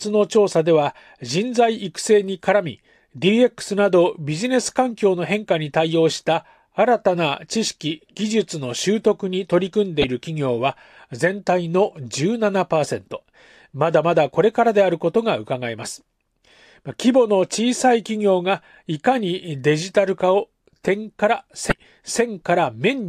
の調査では人材育成に絡み DX などビジネス環境の変化に対応した新たな知識・技術の習得に取り組んでいる企業は全体の17%まだまだこれからであることがうかがえます規模の小さい企業がいかにデジタル化を点から線に線から面